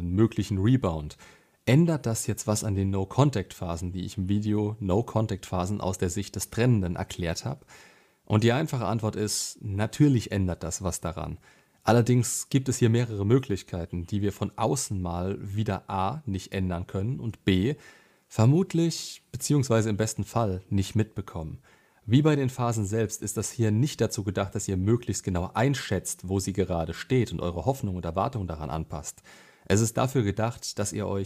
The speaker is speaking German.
möglichen Rebound. Ändert das jetzt was an den No-Contact-Phasen, die ich im Video No-Contact-Phasen aus der Sicht des Trennenden erklärt habe? Und die einfache Antwort ist, natürlich ändert das was daran. Allerdings gibt es hier mehrere Möglichkeiten, die wir von außen mal wieder A nicht ändern können und B vermutlich, beziehungsweise im besten Fall, nicht mitbekommen. Wie bei den Phasen selbst ist das hier nicht dazu gedacht, dass ihr möglichst genau einschätzt, wo sie gerade steht und eure Hoffnung und Erwartung daran anpasst. Es ist dafür gedacht, dass ihr euch